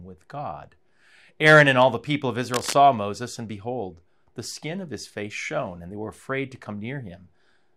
with God. Aaron and all the people of Israel saw Moses, and behold, the skin of his face shone, and they were afraid to come near him.